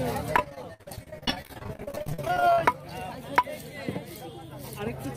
আরেকটু